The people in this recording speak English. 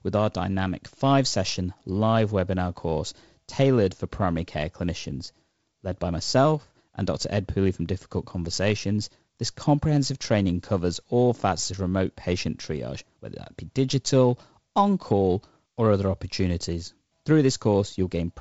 with our dynamic five session live webinar course tailored for primary care clinicians. Led by myself and Dr. Ed Pooley from Difficult Conversations, this comprehensive training covers all facets of remote patient triage, whether that be digital, on call, or other opportunities. Through this course, you'll gain